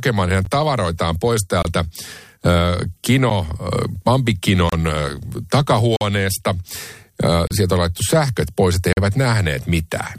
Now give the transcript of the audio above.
hakemaan heidän tavaroitaan pois täältä ö, Kino, Pampikinon takahuoneesta, sieltä on laittu sähköt pois, että he eivät nähneet mitään.